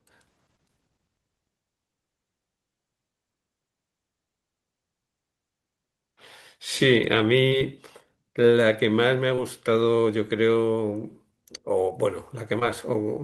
Sí, a mí la que más me ha gustado, yo creo, o bueno, la que más, o